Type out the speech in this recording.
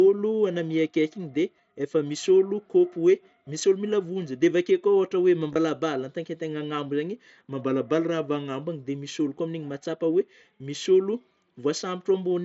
agnao miekeiky iny dia, efa misy ôlô kôpy oe misy olo mila vonjy dia avy akeo koa ôhatry oe mambala bala, en tant que tegna anagnambo zegny, mambala bala raha avy agny ambogny dia misy olo koa amimn'igny mahatsapa oe misy ôlô voasambotra ambony